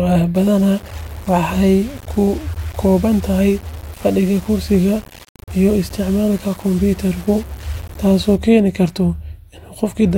bahi badhaana kukobantahay fadiga korsiga iyoh istacmalku compitarku tasi okeni karto qofki